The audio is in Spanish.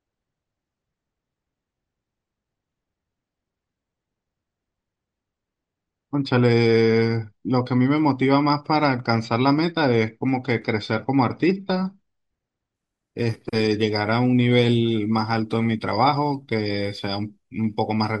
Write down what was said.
Cónchale, lo que a mí me motiva más para alcanzar la meta es como que crecer como artista, este, llegar a un nivel más alto en mi trabajo, que sea un, un poco más